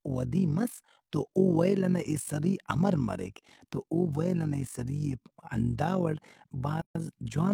ودی مس تواوویل ہنا ایسری امرمریک۔ تواوویلا ئنا ایسری ئے ہنداوڑ بھازجوان